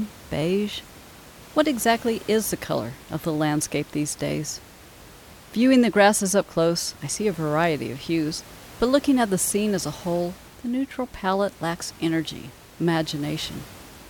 beige. What exactly is the color of the landscape these days? Viewing the grasses up close, I see a variety of hues, but looking at the scene as a whole, the neutral palette lacks energy, imagination,